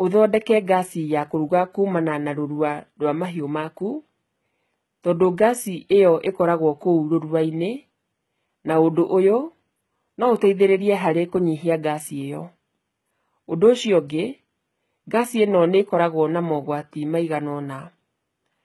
ũthondeke ngaci ya kũruga kuumana na rũrua rwa mahiũ maku, tondũ ngaci ĩyo ĩkoragwo kũu rũrua-inĩ, na ũndũ ũyũ no ũteithĩrĩrie harĩ kũnyihia ngaci ĩyo, ũndũ ũcio ũngĩ, ngaci ĩno nĩ ĩkoragwo na mogwati maigana ũna,